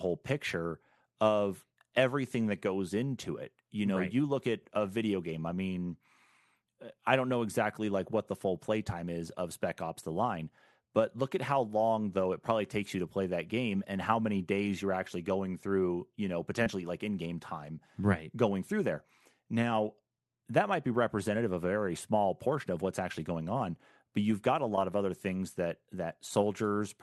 whole picture of everything that goes into it. You know, right. you look at a video game, I mean, I don't know exactly like what the full playtime is of Spec Ops the Line, but look at how long though it probably takes you to play that game and how many days you're actually going through, you know, potentially like in-game time. Right. Going through there. Now, that might be representative of a very small portion of what's actually going on, but you've got a lot of other things that that soldiers,